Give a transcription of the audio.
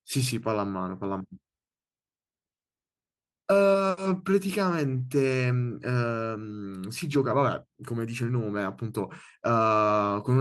sì, sì, pallamano, pallamano. Eh, praticamente mh, ehm, si gioca, vabbè, come dice il nome, appunto, eh, con